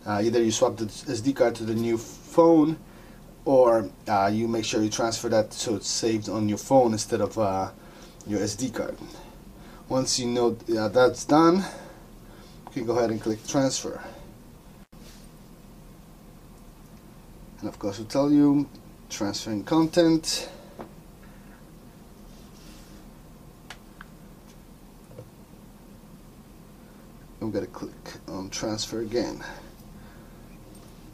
uh, either you swap the SD card to the new phone or uh, you make sure you transfer that so it's saved on your phone instead of uh, your SD card once you know uh, that's done you can go ahead and click transfer and of course will tell you transferring content I'm gonna click on transfer again